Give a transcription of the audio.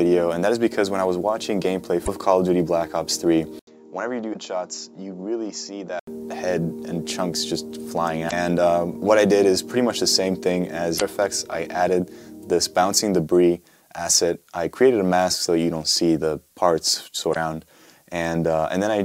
video, and that is because when I was watching gameplay of Call of Duty Black Ops 3, Whenever you do headshots, you really see that head and chunks just flying And um, what I did is pretty much the same thing as effects. I added this bouncing debris asset. I created a mask so you don't see the parts sort ground. And, uh, and then I